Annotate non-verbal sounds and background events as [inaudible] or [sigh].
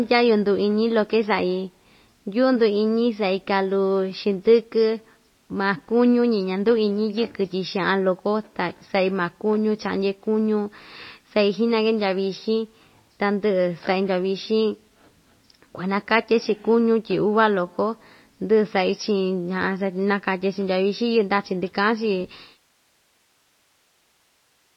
ndyayu nduu iñi loke saꞌi yuꞌu nduu iñi saꞌi kalu xindɨkɨ maa kuñu‑ñi ñanduu iñi yɨkɨ tyi xaꞌan loko ta saꞌi maa kuñu chaꞌndye kuñu saꞌi xiꞌnake ndyavixin ta ndɨꞌɨ saꞌi ndyaviñin kunakatye chii kuñu tyi uva loko ndɨꞌɨ saꞌi chiꞌin [hesitation] saty nakatye chiꞌin ndyavixin yɨndachi ndɨkaꞌan‑chi iin uꞌun minutu